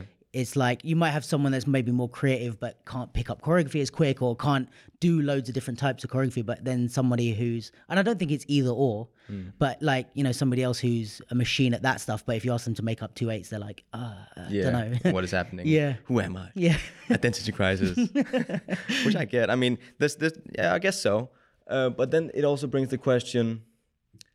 it's like you might have someone that's maybe more creative but can't pick up choreography as quick or can't do loads of different types of choreography but then somebody who's and i don't think it's either or mm. but like you know somebody else who's a machine at that stuff but if you ask them to make up two eights they're like uh, i yeah. don't know what is happening yeah who am i yeah identity crisis which i get i mean this this yeah i guess so uh, but then it also brings the question